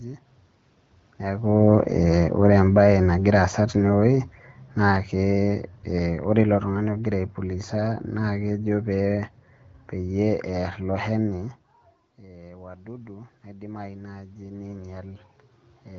neeku oore ebae nagira aasa tine wueji, naa ke ke ore ilo tungani ogira aipulisa na kejo peyie, eer iloshani, ee wadudu naidimayu naaji niing'ial